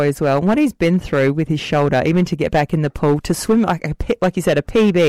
as well. And what he's been through with his shoulder, even to get back in the pool, to swim, like, a, like you said, a PB,